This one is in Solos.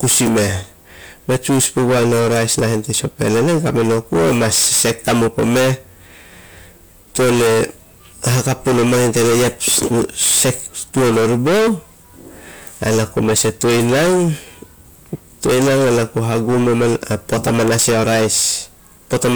kusi meh. Be tsius pugua nao rais nahen in sopen enen kame no kuo mas sesek tamup omeh, tuan e hakap punouh mangin tena ya sek tuan oribouh, ai na ku mes e toi nang- toi nang ai na gu pot hamanas yao rais, pot